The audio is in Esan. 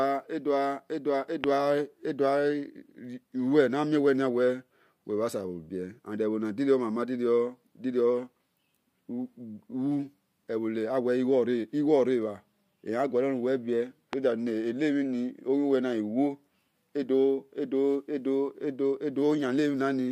hu aken we igho ore bha oghiun we na